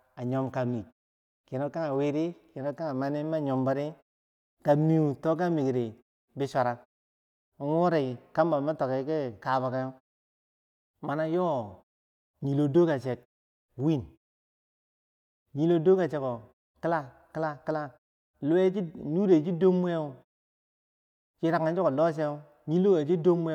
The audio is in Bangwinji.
a yomka mik kino kage wiri keno kage maniri ami yomkamig, bisura kambo mi tiki kikabage mani loh yiloh cho, yilog dorkasheko kila kila nure yilogo shidom wiyeu chiyiragen chiko loh so yiligo chi dom